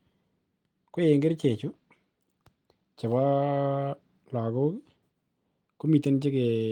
Ko en kerichek chu chebo lagok ih komiten